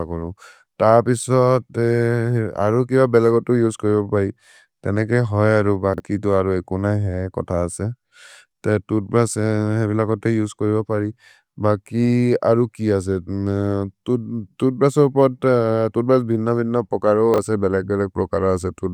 कोरोम्। तपिसत् अरु किब बेलकोतु उसे कोरिबम् परि जने के है अरु बकि तु अरु एकुन है कत असे तूथ्ब्रुश् हेबिल कते उसे कोरिबम् परि बकि अरु कि असे तूथ्ब्रुश् बिन बिन पकरो असे बेलक्-बेलक् पकरो असे